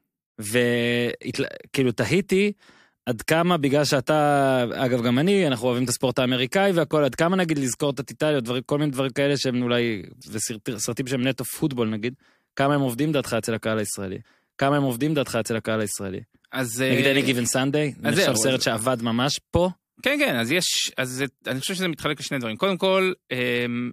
וכאילו תהיתי עד כמה בגלל שאתה, אגב גם אני, אנחנו אוהבים את הספורט האמריקאי והכל, עד כמה נגיד לזכור את הטיטליות, דבר, כל מיני דברים כאלה שהם אולי, וסרטים שהם נטו פוטבול נגיד, כמה הם עובדים דעתך אצל הקהל הישראלי. אז... נגיד אה, אני גיוון סנדיי, נחשב סרט שעבד ממש פה. כן כן אז יש אז זה, אני חושב שזה מתחלק לשני דברים קודם כל אמ,